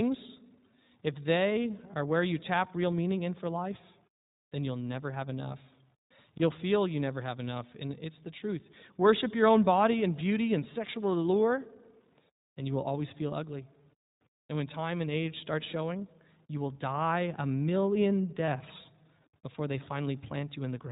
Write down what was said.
things, if they are where you tap real meaning in for life, then you'll never have enough. You'll feel you never have enough, and it's the truth. Worship your own body and beauty and sexual allure, and you will always feel ugly. And when time and age start showing, you will die a million deaths before they finally plant you in the